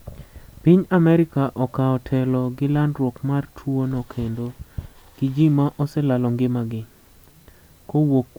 Piny Amerika okaw telo gi landruok mar tuo no kendo gi ji ma oselalo ngimagi. kowuok